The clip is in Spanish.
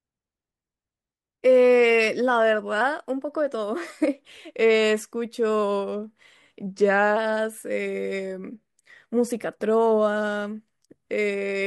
Eh, la verdad, un poco de todo. Eh, escucho jazz, eh, música trova, eh,